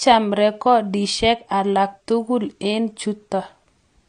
rekodisiek alak tugul eng' chuto